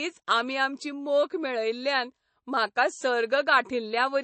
आमी आमची मोख मेळयल्ल्यान म्हाका सर्ग गांठिल्ल्यावरी